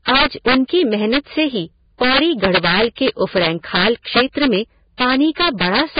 आज उनकी मेहनत से ही पौड़ी गढ़वाल के उफरैंखाल क्षेत्र में पानी का बड़ा